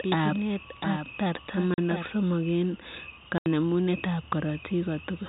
Pituneet ap paktar taman ak somok eng kanemuneet ap korotik kotugul